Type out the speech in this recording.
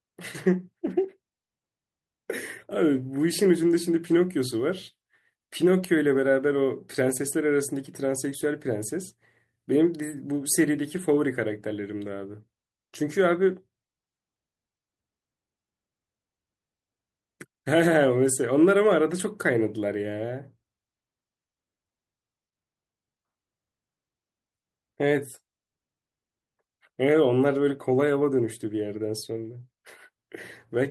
Abi bu işin ucunda şimdi Pinokyo'su var. Pinokyo ile beraber o prensesler arasındaki transseksüel prenses benim di- bu serideki favori karakterlerimdi abi. Çünkü abi he, mesela onlar ama arada çok kaynadılar ya. Evet. Evet onlar böyle kolay hava dönüştü bir yerden sonra.